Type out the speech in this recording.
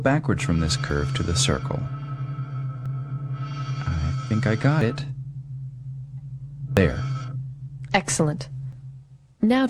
backwards from this curve to the circle think I got it. There. Excellent. Now